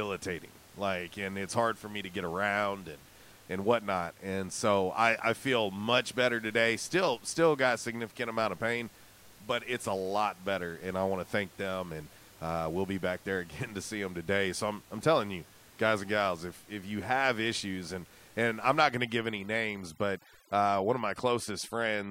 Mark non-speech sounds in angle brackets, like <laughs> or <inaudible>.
debilitating. Like, and it's hard for me to get around and and whatnot. And so I, I feel much better today. Still, still got significant amount of pain, but it's a lot better. And I want to thank them. And uh, we'll be back there <laughs> again to see them today. So I'm, I'm telling you, guys and gals, if if you have issues, and and I'm not going to give any names, but uh, one of my closest friends,